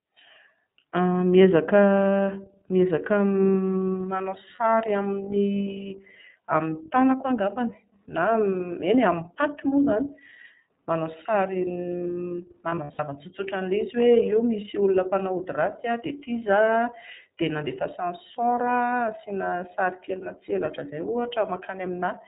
Miezaka manao sary amin'ny tanako aho angambany, eny e, amin'ny patte moa izany, manao sary manazava tsotsotra an'ilay izy hoe nisy olona mpanao ody ratsy dia ity izaho nandefasany sort aho, asiana sary kelina tselatra izay ohatra mankany amina